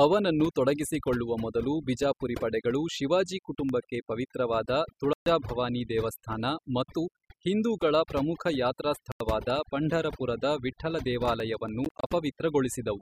ಅವನನ್ನು ತೊಡಗಿಸಿಕೊಳ್ಳುವ ಮೊದಲು, ಬಿಜಾಪುರಿ ಪಡೆಗಳು ಶಿವಾಜಿ ಕುಟುಂಬಕ್ಕೆ ಪವಿತ್ರವಾದ ತುಳಜಾ ಭವಾನಿ ದೇವಸ್ಥಾನ ಮತ್ತು ಹಿಂದೂಗಳ ಪ್ರಮುಖ ಯಾತ್ರಾಸ್ಥಳವಾದ ಪಂಢರಪುರದ ವಿಠ್ಠಲ ದೇವಾಲಯವನ್ನು ಅಪವಿತ್ರಗೊಳಿಸಿದವು.